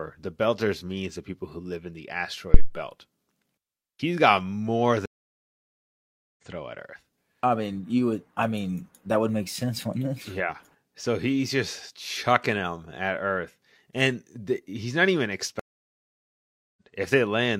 the belters means the people who live in the asteroid belt. He's got more than throw at Earth. I mean, you would. I mean, that would make sense, wouldn't it? Yeah. So he's just chucking them at Earth, and th- he's not even expecting If they land,